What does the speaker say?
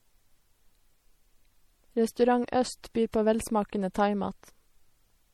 Restaurant Øst byr på velsmakende thaimat.